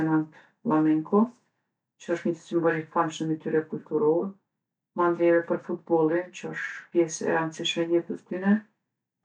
pasionant fllamenko, që osht ni simbol i famshëm i tyre kulturor. Mandej edhe për futbollin që osht pjesë e randsishme e jetës tyne,